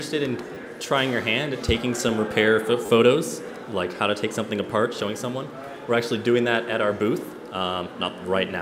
interested in trying your hand at taking some repair photos, like how to take something apart, showing someone. We're actually doing that at our booth, um, not right